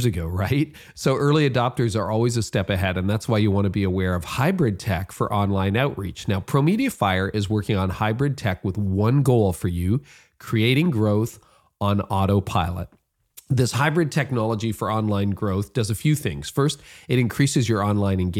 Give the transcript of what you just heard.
ago, right? So early adopters are always a step ahead, and that's why you want to be aware of hybrid tech for online outreach. Now, Promedia Fire is working on hybrid tech with one goal for you creating growth on autopilot. This hybrid technology for online growth does a few things. First, it increases your online